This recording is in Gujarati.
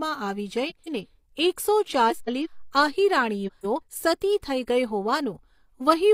આવી જઈને એકસો ચાલીસ આહિરાણીઓ સતી થઈ ગઈ હોવાનું